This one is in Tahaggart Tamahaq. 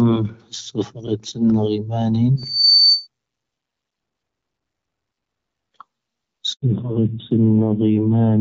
ⵙoⴼⴰⵔ ⴻⵜⵙⵉⵏ ⵏⵉⵔⵉⵎⴰⵏⵉ. ⵙoⴼⴰⵔ ⴻⵜⵙⵉⵏ ⵏⵉⵔⵉⵎⴰⵏⵉ,